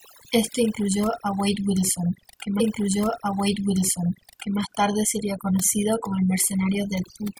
Esto incluyó a Wade Wilson, que más tarde sería conocido como el mercenario Deadpool.